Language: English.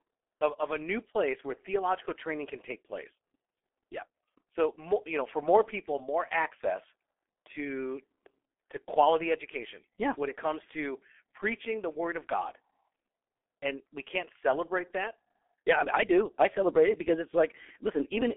of, of a new place where theological training can take place. Yeah. So, you know, for more people, more access to to quality education. Yeah. When it comes to preaching the word of God, and we can't celebrate that. Yeah, I, mean, I do. I celebrate it because it's like, listen, even